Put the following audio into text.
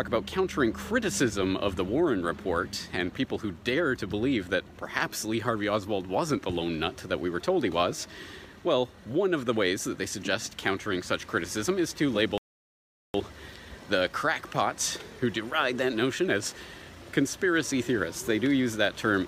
about countering criticism of the Warren Report and people who dare to believe that perhaps Lee Harvey Oswald wasn't the lone nut that we were told he was. Well, one of the ways that they suggest countering such criticism is to label the crackpots who deride that notion as conspiracy theorists. They do use that term